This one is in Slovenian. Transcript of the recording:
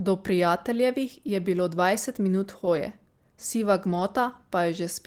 Do Prijateljevih je bilo dvajset minut hoje, siva gmota pa je že